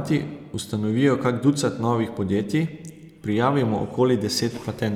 ustanovijo kak ducat novih podjetij, prijavimo okoli deset patentov